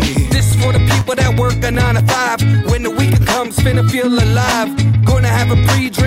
When the weekend comes, finna feel alive. Gonna have a pre drink